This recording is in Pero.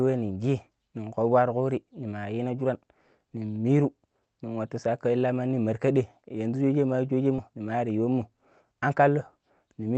wa nin shi nin kobo haru kurri nima yinan shuran nin miru nin watu ila mani markadai yanzu shoje ma shooje mar yun mo hankalno ni